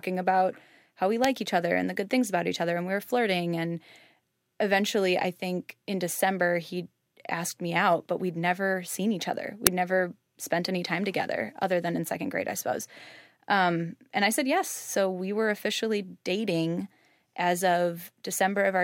about how we like each other and the good things about each other. And we were flirting. And eventually, I think in December, he asked me out, but we'd never seen each other. We'd never spent any time together other than in second grade, I suppose. Um, and I said yes. So we were officially dating as of December of our